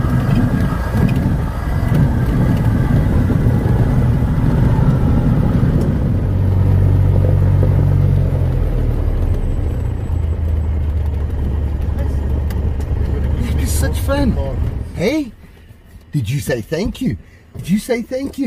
Did you say thank you? Did you say thank